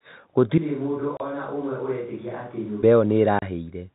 Gũtirĩ mũndũ ona ũmwe ũretĩkia atĩ nyũmba ĩo nĩ ĩrahĩire